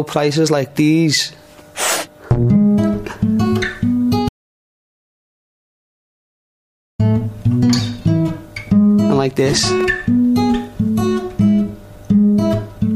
prices like these. like this.